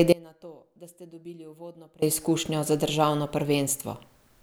glede preizkušnjo za državno prvenstvo?